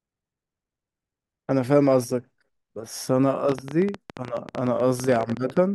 انا فاهم قصدك بس انا قصدي انا انا قصدي عامة